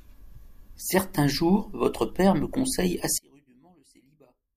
Certain jour, votre père me conseille assez rudement le célibat.